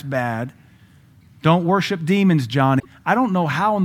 bad. Don't worship demons, Johnny. I don't know how in